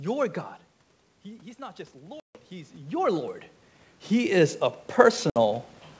your God. He, he's not just Lord, he's your Lord. He is a personal